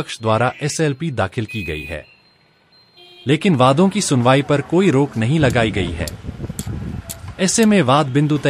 पक्ष द्वारा एसएलपी दाखिल की गई है लेकिन वादों की सुनवाई पर कोई रोक नहीं लगाई गई है ऐसे में वाद बिंदु तय